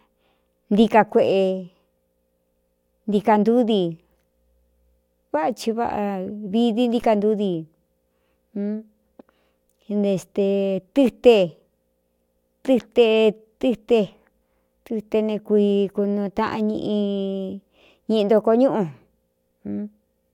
ntika kueꞌē ntikantúdi váꞌa chi váꞌā vidi ntíka ntúdi nte stē tɨte tɨte tɨte tɨte ne kui kunuu taꞌan ñꞌ ñeꞌi ntoko ñúꞌu.